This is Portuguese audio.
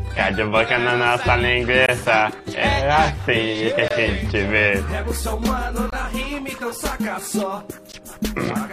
Ficar de boca na nossa linguiça É assim que a gente vê seu mano na rima, então saca só Saca